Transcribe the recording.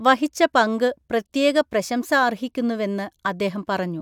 വഹിച്ച പങ്ക് പ്രത്യേക പ്രശംസ അർഹിക്കുന്നുവെന്ന് അദ്ദേഹം പറഞ്ഞു.